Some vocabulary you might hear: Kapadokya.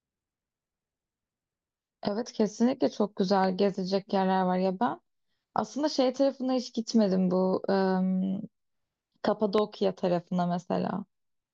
Evet kesinlikle çok güzel gezecek yerler var ya ben. Aslında şey tarafına hiç gitmedim bu em, Kapadokya tarafına mesela.